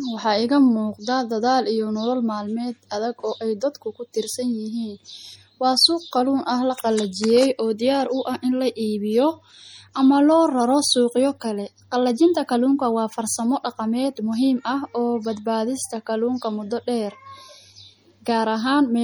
waxaa iga muqdaa dadhal iyo nolol mal meed adhag ee dadku kutirsan yihin kuwas oo kalun laqalajiyey oo diyar u ah in laibiyo ama lo raro suqya kale qalajinta kalunka waa farsamo daqameed muhiim ah oo bad badista kalunka mudo deer gar ahan